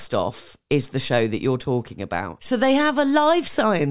Off is the show that you're talking about. So they have a live scientist